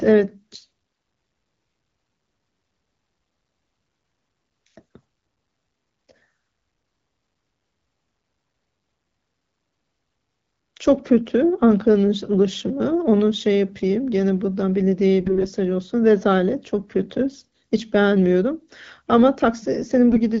evet. Çok kötü Ankara'nın ulaşımı. Onu şey yapayım. Gene buradan belediyeye bir mesaj olsun. Rezalet. Çok kötü. Hiç beğenmiyorum. Ama taksi senin bu gideceğin